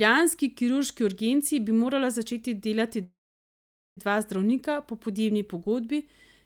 ljubljanski kirurški urgenci bi morala začeti delati dva zdravnika po podjemni pogodbi,